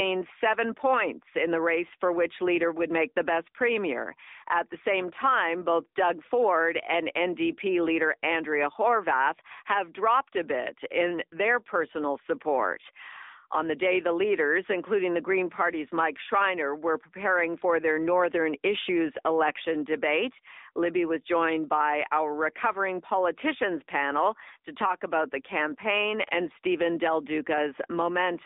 gained seven points in the race for which leader would make the best premier. At the same time, both Doug Ford and NDP leader Andrea Horwath have dropped a bit in their personal support. On the day the leaders, including the Green Party's Mike Schreiner, were preparing for their Northern Issues election debate, Libby was joined by our Recovering Politicians panel to talk about the campaign and Stephen Del Duca's momentum